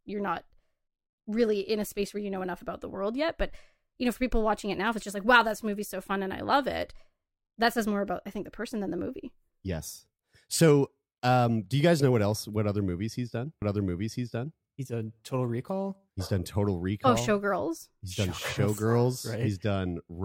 you're not really in a space where you know enough about the world yet. But, you know, for people watching it now, if it's just like, wow, this movie's so fun and I love it, that says more about, I think, the person than the movie. Yes. So, um, do you guys know what else, what other movies he's done? He's done Total Recall. He's done Total oh, Recall. Oh, Showgirls. He's done Showgirls. Showgirls. Right. He's done